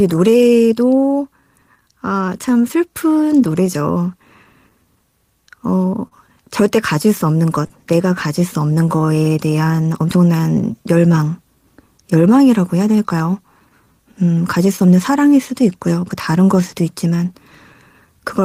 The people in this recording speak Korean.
노래도 아, 참 슬픈 노래죠. 어, 절대 가질 수 없는 것, 내가 가질 수 없는 거에 대한 엄청난 열망, 열망이라고 해야 될까요? 음, 가질 수 없는 사랑일 수도 있고요. 뭐 다른 걸 수도 있지만 그걸